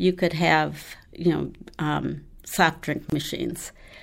you could have, you know, um, soft drink machines.